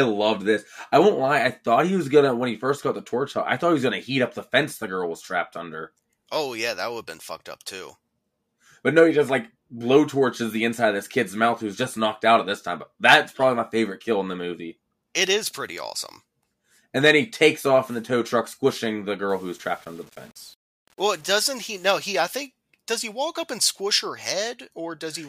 loved this. I won't lie. I thought he was gonna when he first got the torch I thought he was gonna heat up the fence the girl was trapped under. Oh yeah, that would have been fucked up too. But no, he just like blow torches the inside of this kid's mouth who's just knocked out at this time. But that's probably my favorite kill in the movie. It is pretty awesome. And then he takes off in the tow truck, squishing the girl who's trapped under the fence. Well, doesn't he? No, he. I think does he walk up and squish her head, or does he